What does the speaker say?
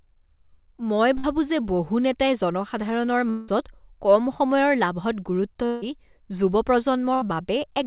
মই ভাবোঁ যে বহু নেতাই জনসাধাৰণৰ মাজত কম সময়ৰ লাভত গুৰুত্ব দি যুৱ প্ৰজন্মৰ বাবে